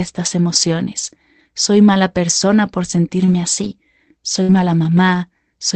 estas emociones. Soy mala persona por sentirme así. Soy mala mamá, soy